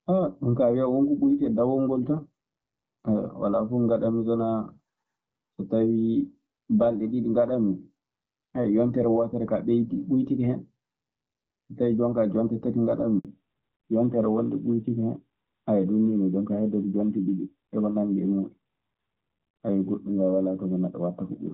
Ɗum kaa a wiyan won ko ɓuytii e dawol ngol tam, walaa fuu ko ngaɗammi. So wanaa tawii balɗe ɗiɗi ngaɗammi yontere wootere, ɓeydike, ɓuytike hen. So tawii jonkaa jonte tati ngaɗammi yontere wonnde ɓuytike hen; jonkaa heddoto jonte ɗiɗi eko nanndi e mum. goɗɗum kaa walaa tom ko neɗɗo watta ko ɓuri